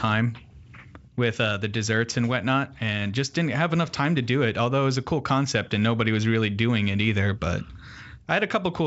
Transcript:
time with uh, the desserts and whatnot, and just didn't have enough time to do it. Although it was a cool concept, and nobody was really doing it either. But I had a couple cool